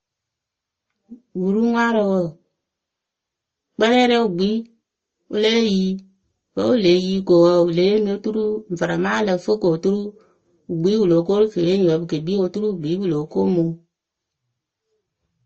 uruŋwarǝ wǝǝ kpɛrɛrɛ wɨ kpii wɨ lée yi wǝ́ wɨ le yi ko wǝǝ oturu wɨ le yeemɨ oturu varama lǝ fɨ ko oturu wɨ kpii wɨ lóo ko rɨ fee enyipǝ pɨ ke kpii oturu wɨ kpii pɨ lóo ko mɨ wɨ.